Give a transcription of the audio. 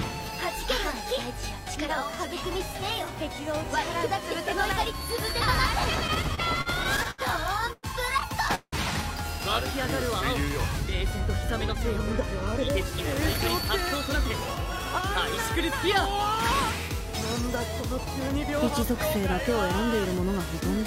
はじけの敵力を育みせよ敵をちる手の中に続ドーンブラき上がるは青冷戦とひさめの性を生んつきのにとなってイシクルスピア一属性だけを選んでいるものがほとんど